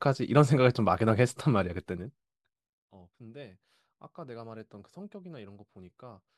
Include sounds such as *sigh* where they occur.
어떡하지 이런 생각을 좀 막연하게 *laughs* 했단 었 말이야 그때는 어 근데 아까 내가 말했던 그 성격이나 이런 거 보니까